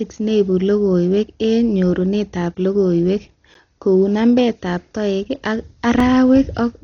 neibu logoiwek eng nyorunetab logoiwek, keu nambetab toek eng arawet ak